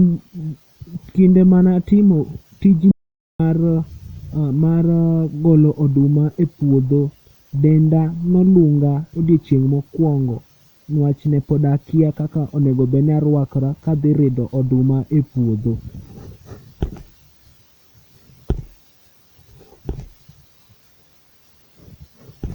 Kinde mane atimo tijni mar golo oduma e puodho, denda nolunga odiochieng' mokuongo nikech pod ne akia kaka arwakra ka adhi ridho oduma e puodho